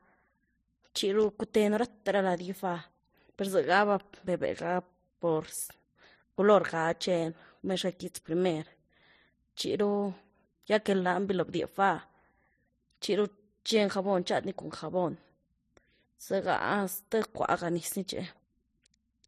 txiru cuteenu rate rá lady gy fá, per zy gaba vée-vée ga va, por color ga txeny, primer xga quitz primer txíru ya que lany biloo die fá, txiwú txeny jabón txiadny cun jabón, zygá zty cúaa ga niz ni txi,